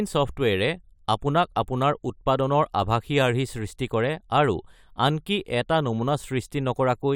ছফ্টৱেৰে আপোনাক আপোনাৰ উৎপাদনৰ আভাসী আৰ্হি সৃষ্টি কৰে আৰু আনকি এটা নমুনা সৃষ্টি নকৰাকৈ